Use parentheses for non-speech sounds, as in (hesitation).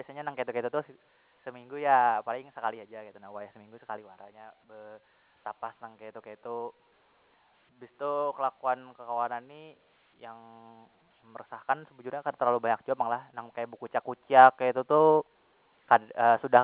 ketu- ketu tu seminggu ya paling sekali aja ketu na wayah seminggu sekali wara nya be tapas nang ketu- ketu. Bistu kelakuan kekawanan ni yang meresahkan sebujurnya kada terlalu banyak jua pang lah nang bekuciak- kuciak kaitu tu (hesitation) sudah